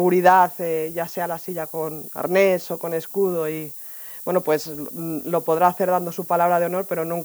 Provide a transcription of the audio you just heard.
seguridad, eh, ya sea la silla con arnés o con escudo y bueno, pues lo podrá hacer dando su palabra de honor, pero